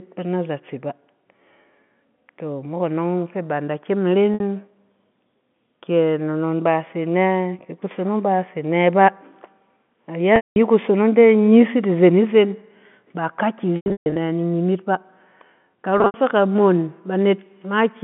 nazatse bá. Tɔ! Mok anɔng fɛ ba na kyem in ren kɛ nnon ba se nɛ kɛ kusonong ba se nɛ bá. Ayanayi kusonong dee, in nyisit izen izen, ba ka kiri izen e in nyis yit ba. Karɔ fɛ ka moon banet makiyi